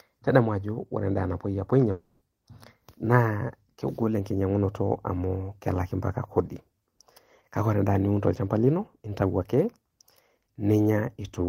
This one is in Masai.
Tadamu ajo ore en'daa napuoi ainyiang'u naa kegol enkinyiang'unoto amuu kelaki mpaka kodi kake ore en'daa niun tolchamba lino, naa intayu ake ninya eitu